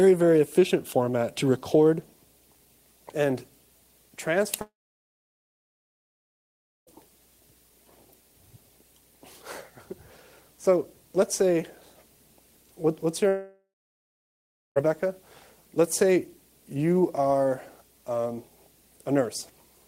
very efficient format to record and transfer so let's say what, what's your Rebecca. Rebecca? Let's say you are um, a nurse,